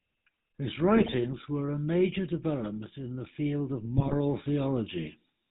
His writings were a major development in the field of moral theology.